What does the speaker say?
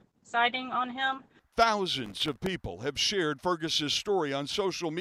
sighting on him. Thousands of people have shared Fergus's story on social